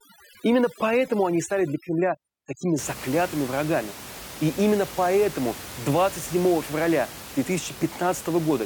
Именно поэтому они стали для Кремля такими заклятыми врагами. И именно поэтому 27 февраля 2015 года